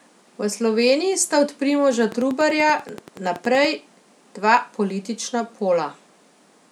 V Sloveniji sta od Primoža Trubarja naprej dva politična pola.